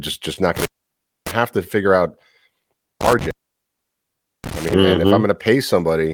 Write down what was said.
just, just, not have to figure out mm-hmm. and if I'm mm-hmm. going to pay somebody,